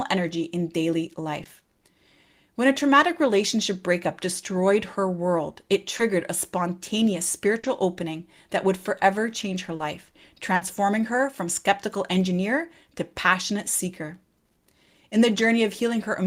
energy in daily life. When a traumatic relationship breakup destroyed her world, it triggered a spontaneous spiritual opening that would forever change her life, transforming her from skeptical engineer to passionate seeker. In the journey of healing her